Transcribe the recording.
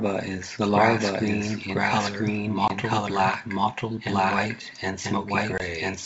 The larva is grass green in colour, mottled black and white and smoky grey.